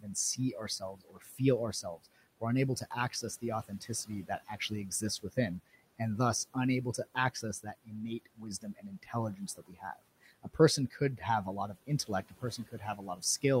see ourselves or feel ourselves. We're unable to access the authenticity that actually exists within, and thus unable to access that innate wisdom and intelligence that we have. A person could have a lot of intellect, a person could have a lot of skill